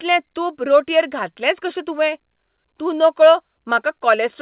इतलें तूप रोटयेर घातलेंच कशें तुवें? तूं नकळो म्हाका कॉलॅस्ट्रॉल